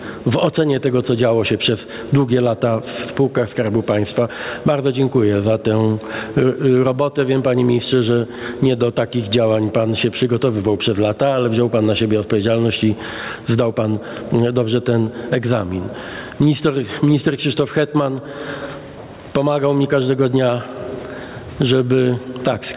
w ocenie tego, co działo się przez długie lata w spółkach Skarbu Państwa. Bardzo dziękuję za tę y, y, robotę. Wiem, panie ministrze, że nie do takich działań pan się przygotowywał przez lata, ale wziął pan na siebie odpowiedzialność i zdał pan y, dobrze ten egzamin. Minister, minister Krzysztof Hetman pomagał mi każdego dnia, żeby tak